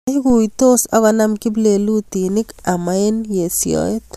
Iguitos ak konam kiplelutinik ama esyoet.